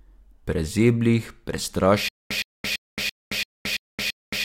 Prezeblih, prestrašenih,